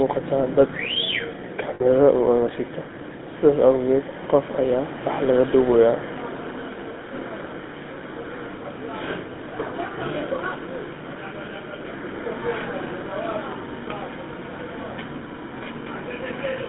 igamugata dad camera sitaa sidan gof aya wah lagudubi haya.